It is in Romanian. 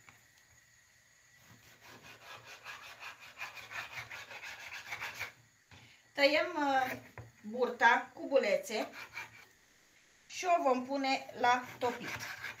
cubulețe și o vom pune la topit.